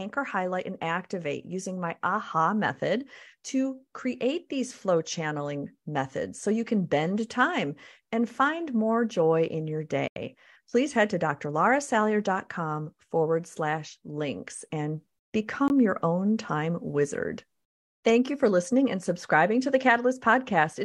anchor, highlight, and activate using my AHA method to create these flow channeling methods so you can bend time and find more joy in your day. Please head to drlarasalyer.com forward slash links and become your own time wizard. Thank you for listening and subscribing to the Catalyst podcast. It